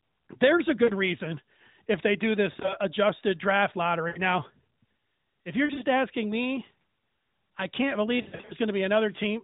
there's a good reason if they do this uh, adjusted draft lottery. Now, if you're just asking me, I can't believe that there's going to be another team